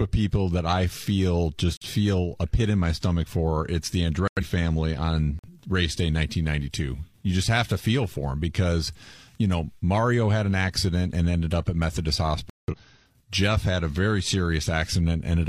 of people that I feel just feel a pit in my stomach for, it's the Andretti family on race day 1992. You just have to feel for them because, you know, Mario had an accident and ended up at Methodist Hospital. Jeff had a very serious accident, and ended